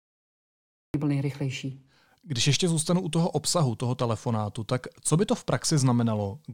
byl nejrychlejší. Když ještě zůstanu u toho obsahu toho telefonátu, tak co by to v praxi znamenalo,